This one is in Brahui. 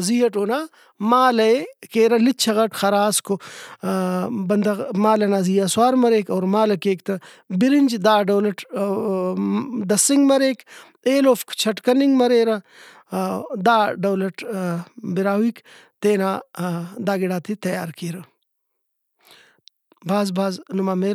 زی اٹ اونا مالہ ئے کیرہ لچغ اٹ خراسکو بندغ مالہ نا زیہا سوار مریک اور مالہ کیک تہ برنج دا ڈولٹ دسنگ مریک ایلوفک چھٹ کننگ مریرہ دا ڈولٹ براہوئیک تینا داگڑاتے تیار کیرہ بھاز بھاز نما